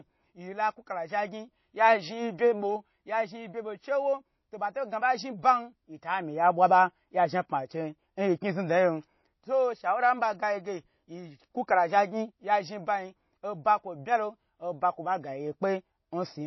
yi lakukala zha gyin ya zhi yi bye bo ya zhni yi bye bo chewo to ba to gna ba zhni ba yi ta mi ya bwa ba ya zha pma cher nyi kni zni dna yen so shewura miyi magayi ge yi kukala zha gyn ya zhni ba yin oba kwo bma lo oba kwo ba ga yi ye kpe nsu